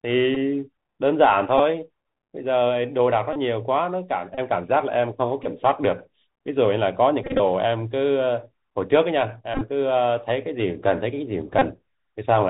thì đơn giản thôi. Bây giờ đồ đạc nó nhiều quá, nó cảm em cảm giác là em không có kiểm soát được. Ví dụ như là có những cái đồ em cứ ờ, hồi trước ấy nha, em cứ ờ, thấy cái gì cần, thấy cái gì cũng cần. Thế xong là